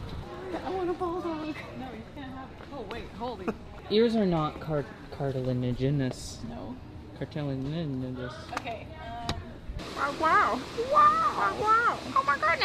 I want a bulldog. No, you can't have it. Oh wait, holy. Ears are not cart cartilaginous. No. Cartilaginous. Okay. Um... Wow, wow, wow, wow, oh my god